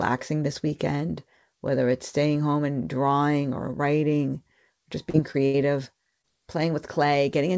relaxing this weekend, whether it's staying home and drawing or writing, just being creative, playing with clay, getting